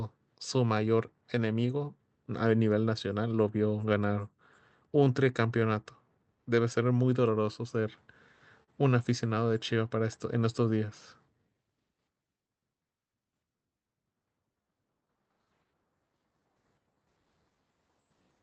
su mayor enemigo a nivel nacional lo vio ganar un tricampeonato. Debe ser muy doloroso ser un aficionado de Chivas para esto en estos días.